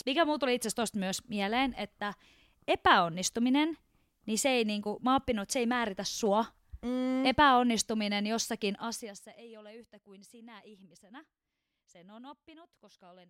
mikä muu tuli itse asiassa myös mieleen, että epäonnistuminen, niin se ei niinku, mä oppinut, että se ei määritä sua. Mm. Epäonnistuminen jossakin asiassa ei ole yhtä kuin sinä ihmisenä. Sen on oppinut, koska olen